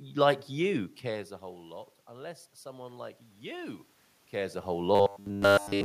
like you cares a whole lot, unless someone like you cares a whole lot, nothing's